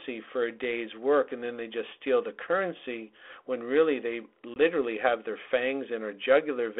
for a day's work and then they just steal the currency when really they literally have their fangs in our jugular